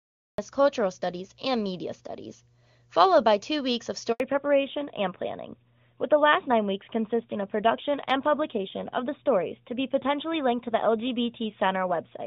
feminist cultural studies, and media studies, followed by two weeks of story preparation and planning with the last nine weeks consisting of production and publication of the stories to be potentially linked to the LGBT Center website.